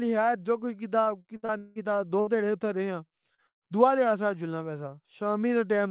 نی خیر جو کچھ کیتا کیتا نی کیتا دو دیہاڑے اوتھے رئے آں۔ دووا دن اساں نہ جلنا پے سہ۔ شامی ما ٹیم